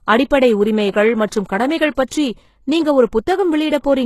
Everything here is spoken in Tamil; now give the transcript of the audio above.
அடிப்படை உரிமைகள் மற்றும் கடமைகள் பற்றி நீங்க ஒரு புத்தகம் வெளியிடப்